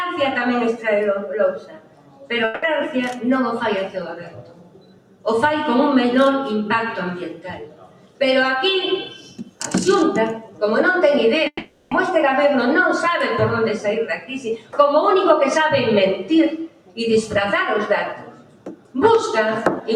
Francia tamén extrae lousa, pero Francia non o fai a ceo aberto. O fai con un menor impacto ambiental. Pero aquí, a xunta, como non ten ideas, como este goberno non sabe por onde sair da crise, como único que sabe mentir e disfrazar os datos, busca,